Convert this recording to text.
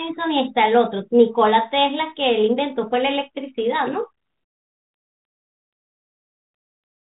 Edison y está el otro, Nikola Tesla, que él inventó fue la electricidad, ¿no?